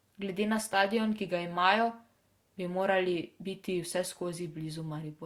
Glede na stadion, ki ga imajo, bi morali biti vseskozi blizu Maribora.